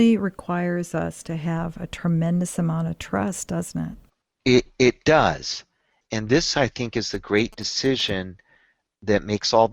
requires us to have a tremendous amount of trust, doesn't it? It, it does. And this, I think, is the great decision that makes all